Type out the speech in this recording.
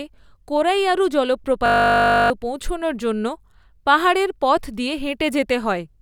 কোরাইয়ারু জলপ্রপাত পৌঁছনোর জন্য পাহাড়ের পথ দিয়ে হেঁটে যেতে হয়।